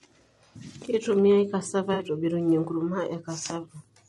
Keitumiae Cassava aitobirunyie enkurma e Cassava.